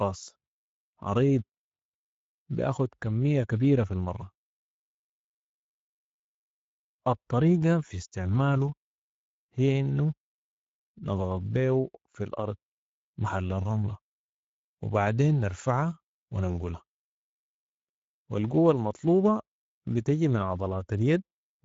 راس عريض بياخد كمية كبيرة في المرة. الطريقة في استعمالو هي انو نضغط بيه في الأرض محل الرملة وبعدين نرفعها وننقلها. والقوة المطلوبة بتجي من عضلات اليد